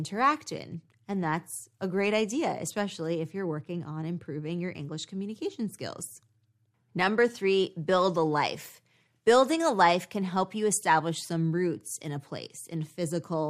interact in. And that's a great idea, especially if you're working on improving your English communication skills. Number three, build a life. Building a life can help you establish some roots in a place, in physical